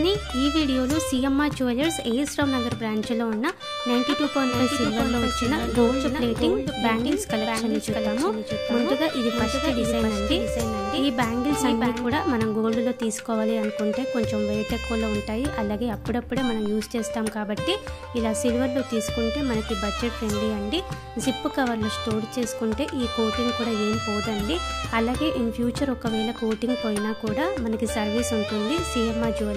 ఈ వీడియోలో CMR jewellers A S Rao Nagar బ్రాంచ్లో ఉన్న నైంటీ టూ పాయింట్ ఫైవ్ సిల్వర్లో వచ్చిన గోల్డ్ ప్లేటింగ్ బ్యాంగిల్స్ కలెక్షన్ని చూద్దాము ముందుగా ఇది ఫస్ట్ డిజైన్ అండి ఈ బ్యాంగిల్స్ అన్నీ కూడా మనం గోల్డ్లో తీసుకోవాలి అనుకుంటే కొంచెం వెయిట్ ఎక్కువలో ఉంటాయి అలాగే అప్పుడప్పుడే మనం యూజ్ చేస్తాం కాబట్టి ఇలా సిల్వర్లో తీసుకుంటే మనకి బడ్జెట్ ఫ్రెండ్లీ అండి జిప్ కవర్లో స్టోర్ చేసుకుంటే ఈ కోటింగ్ కూడా ఏం పోదండి అలాగే ఇన్ ఫ్యూచర్ ఒకవేళ కోటింగ్ పోయినా కూడా మనకి సర్వీస్ ఉంటుంది సిఎంఆర్